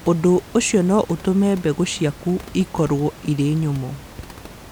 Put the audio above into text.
Ũndũ ũcio no ũtũme mbegũ ciaku ikorũo irĩ nyũmũ.